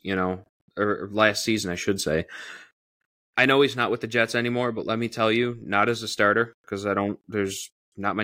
you know, or last season, I should say. I know he's not with the Jets anymore, but let me tell you, not as a starter because I don't. There's not many